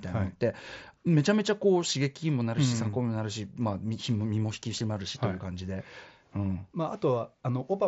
たいなのって、うん、めちゃめちゃこう刺激もなるし、参考にもなるし、まあ、身も引き締まるしという感じで。うんまあ、あとはあのオバ